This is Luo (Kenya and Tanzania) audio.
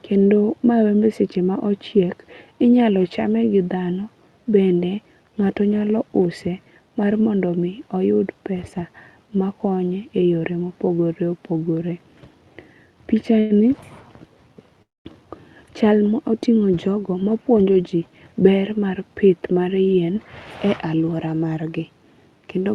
Kendo mawembe seche ma ochiek inyalo chame gi dhano bende ng\'ato nyalo use mar mondo mi oyud pesa ma konye e yore mopogore opogore. Pichani chal mo otingo jogo mapuonjo ji ber mar pith mar yien e aluora margi. Kendo